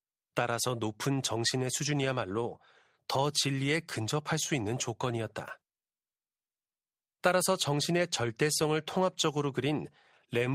따라서 높은 정신의 수준이야말로 더 진리에 근접할 수 있는 조건이었다. 따라서 정신의 절대성을 통합적으로 그린